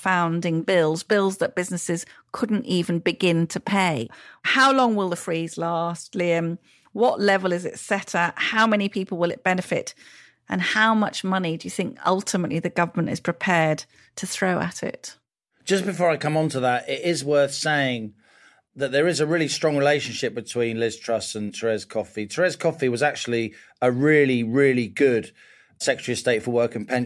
dumbfounding bills, bills that businesses couldn't even begin to pay. How long will the freeze last, Liam? What level is it set at? How many people will it benefit? And how much money do you think ultimately the government is prepared to throw at it? Just before I come on to that, it is worth saying that there is a really strong relationship between Liz Truss and Therese Coffey. Therese Coffey was actually a really, really good Secretary of State for Work and Pensions,